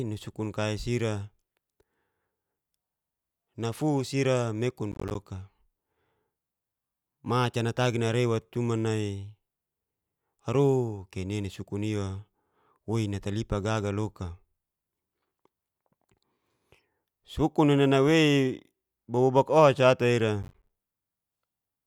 ni sukun kaisira nafus ira mekun boloka maca ntagi narewat cuman nai aroo ke'i ni sukunia woi natalipa gaga loka. nusuk'a nawei bobok oca ata ira